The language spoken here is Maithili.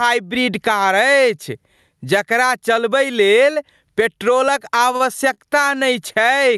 हाइब्रिड कार अछि जकरा चलबय लेल पेट्रोलक आवश्यकता नहि छैक?